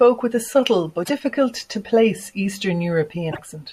spoke with a subtle but difficult-to-place Eastern European accent.